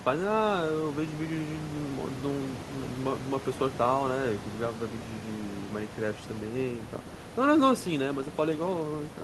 pais, ah, eu vejo vídeo de, um- de, um- de uma, de uma pessoa tal, né, que grava vídeo de Minecraft também e tal. Não, não, não assim, né, mas eu falei igual, a